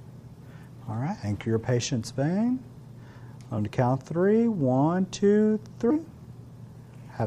All right, anchor your patient's vein. I'm going to count three: one, two, three. Have